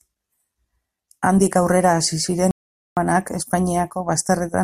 Handik aurrera hasi ziren musulmanak Hispaniako bazterretan